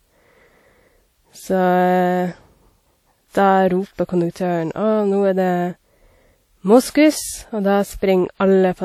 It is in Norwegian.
Så da roper konduktøren Å, nå er det moskus, og da springer aller